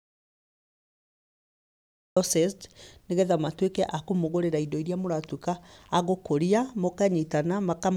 processed nĩgetha matuĩke akũmũgũrĩra indo iria mũratuĩka agũkũria, mũkanyitana,